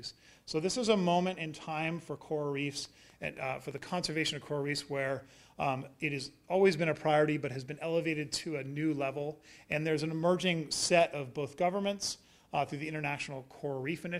So this is a moment in time for coral reefs, and, uh, for the conservation of coral reefs where um, it has always been a priority but has been elevated to a new level. And there's an emerging set of both governments uh, through the International Coral Reef